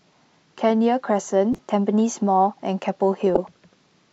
Kenya Crescent Tampines Mall and Keppel Hill